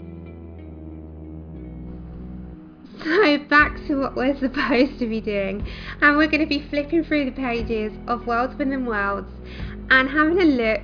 So back to what we're supposed to be doing and we're going to be flipping through the pages of Worlds Within Worlds and having a look